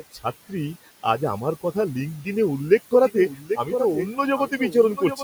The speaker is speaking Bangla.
এক ছাত্রী আজ আমার কথা লিঙ্কডিনে উল্লেখ করাতে আমি তো অন্য জগতে বিচরণ করছিলাম।